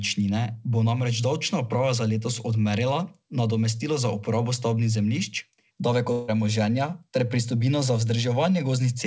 nepremičnine bo namreč davčna uprava za letos odmerila nadomestilo za uporabo stavbnih zemljišč, davek premoženja ter pristojbino za vzdrževanje gozdnih